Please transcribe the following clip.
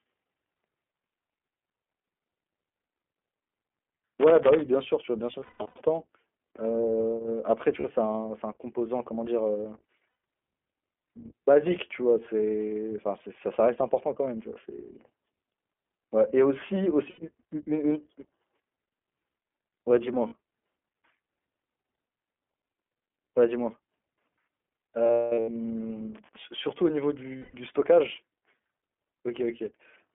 Ouais, bah oui, bien sûr, tu vois, bien sûr que c'est important. Euh, après, tu c'est un, c'est un composant, comment dire, euh, basique, tu vois. C'est, enfin, c'est- ça, ça reste important quand même, tu vois. C'est, ouais. Et aussi, aussi, une, une- une- ouais, dis-moi. Ouais, dis-moi. Euh, s- surtout au niveau du, du stockage. Ok, ok.